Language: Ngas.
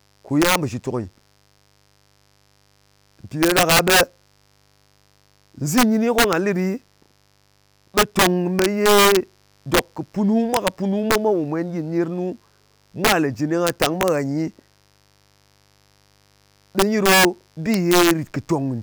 kò ye nga pò shìtòk nyɨ. Mpì ɗa ɗak-a ɓe nzin kɨni ko nga lɨ ɗi, ɓe tòng me ye dòk kɨ punu mwa, ka punu mwa pò mwen gyɨ ner nu, mwa lè jɨ ne ye nga tàng mwa ngha nyi, ɓe nyi ɗo bì yè rìt kɨ tòng